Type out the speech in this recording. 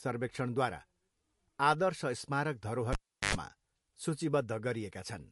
सर्वेक्षणद्वारा आदर्श स्मारक धरोहरका रूपमा सूचीबद्ध गरिएका छन्।